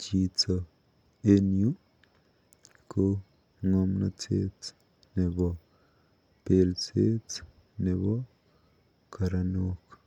chito en yu ko ng'omnotet nebo belset nebo karanok.